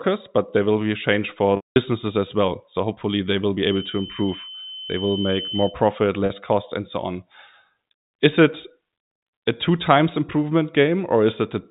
workers, but there will be change for businesses as well. So hopefully they will be able to improve. They will make more profit, less cost, and so on. Is it a two times improvement game or is it a